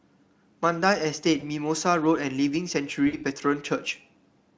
Mandai Estate Mimosa Road and Living Sanctuary Brethren Church